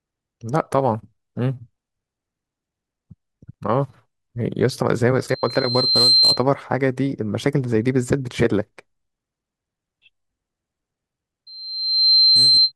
لا طبعا مم. اه يا اسطى زي ما زي ما قلت لك برضه في الأول، تعتبر حاجة دي المشاكل اللي زي دي بالذات بتشلك مم.